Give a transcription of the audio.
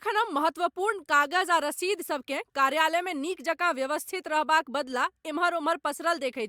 जखन हम महत्वपूर्ण कागज आ रसीदसब केँ कार्यालयमे नीक जकाँ व्यवस्थित रहबाक बदला एम्हर ओम्हर पसरल देखैत